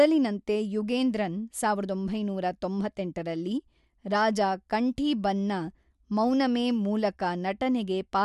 ಮೊದಲಿನಂತೆ ಯುಗೇಂದ್ರನ್ ಸಾವಿರದ ಒಂಬೈನೂರ ತೊಂಬತ್ತೆಂಟು ರಾಜ ಕಂಠೀಬನ್‌ನ ಮೌನಮೆ ಮೂಲಕ ನಟನೆಗೆ